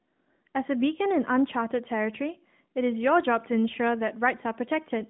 as a beacon in uncharted territory it is your job to ensure that right are protected